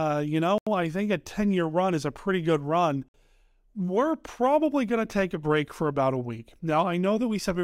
uh, you know, I think a 10 year run is a pretty good run we're probably going to take a break for about a week. Now, I know that we said we